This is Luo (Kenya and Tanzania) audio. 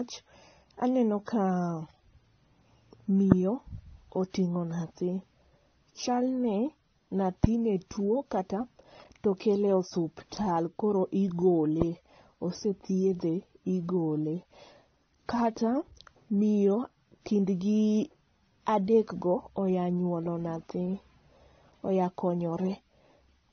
aneno ka miyo oting'o nyathi. Chalni nyathi netwo kata, to okele osuptal koro igole. Osethiedhe igole. Kata miyo, kindgi adekgo oya nyuolo nyathi, oyakonyore.